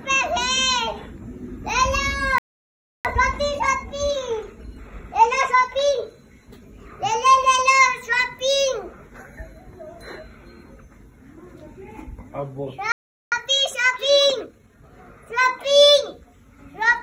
Shopping!